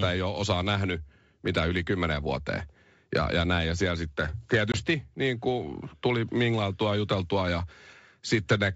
mm. ei ole osaa nähnyt mitä yli kymmenen vuoteen. Ja, ja näin, ja siellä sitten tietysti niin kuin tuli minglailtua, juteltua ja sitten näkee